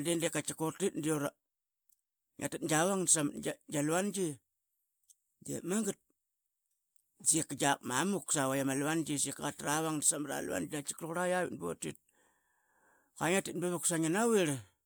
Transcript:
dutit ngia tat gavang samat gia luangi. Dip magat dasaiyika giak mamuk sa vaitk ama luangi, qa travang samra vaitk ama luangi qua ngia tit ba vuksaingi navirl